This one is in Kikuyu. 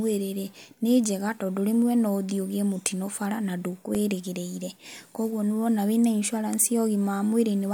mwĩrĩ rĩ, nĩ njega tondũ rĩmwe no ũthiĩ ũgĩe mũtino bara na ndũkwĩrĩgĩrĩire. Koguo nĩ wona wĩna insurance ya ũgima wa mwĩrĩ nĩ